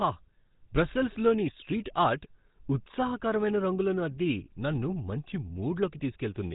బ్రస్సెల్స్లోని street art ఉత్సాహకరమైన రంగులను అద్ది నన్ను మంచి మూడ్లోకి తీసుకెళుతుంది.